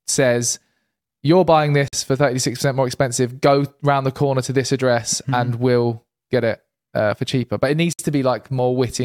says you're buying this for 36% more expensive go round the corner to this address mm-hmm. and we'll get it uh, for cheaper but it needs to be like more witty